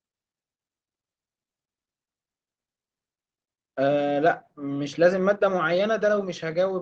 آه لا مش لازم مادة معينة ده لو مش هجاوب